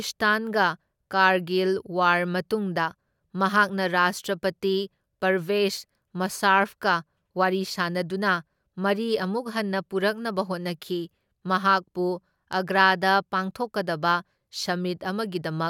ꯄꯥꯀꯤꯁꯇꯥꯟꯒ Kargil war ꯃꯇꯨꯡꯗ ꯃꯍꯥꯛꯅ ꯔꯥꯁꯇ꯭ꯔꯄꯇꯤ ꯄꯔꯕꯦꯖ ꯃꯨꯁꯥꯔꯐꯀ ꯋꯥꯔꯤ ꯁꯥꯅꯗꯨꯅ ꯃꯔꯤ ꯑꯃꯨꯛ ꯍꯟꯅ ꯄꯨꯔꯛꯅꯕ ꯍꯣꯠꯅꯈꯤ, ꯃꯍꯥꯛꯄꯨ ꯑꯒ꯭ꯔꯥꯗ ꯄꯥꯡꯊꯣꯛꯀꯗꯕ ꯁꯃꯤꯠ ꯑꯃꯒꯤꯗꯃꯛ